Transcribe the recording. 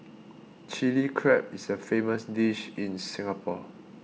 Chilli Crab is a famous dish in Singapore